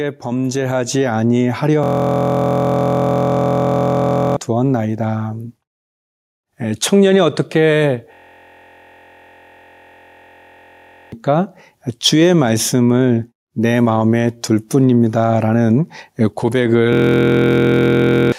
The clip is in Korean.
범죄하지 아니하려 두었나이다. 청년이 어떻게 있겠습니까? 주의 말씀을 내 마음에 둘 뿐입니다. 라는 고백을